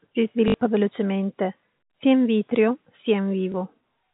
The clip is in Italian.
si sviluppa velocemente sia in vitro sia in vivo.